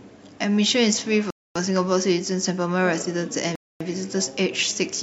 admission is free for Singapores citizens and permanent residents and visitors aged six